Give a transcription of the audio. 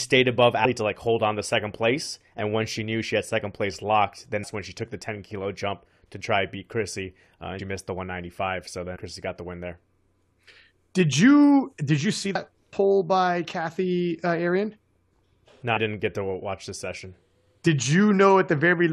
stayed above Allie to like hold on to second place. And when she knew she had second place locked, then that's when she took the 10 kilo jump to try beat Chrissy, uh, and she missed the 195. So then Chrissy got the win there. Did you did you see that pull by Kathy uh, Arian? No, didn't get to watch this session did you know at the very